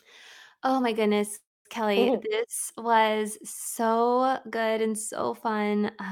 Oh my goodness, Kelly, mm-hmm. this was so good and so fun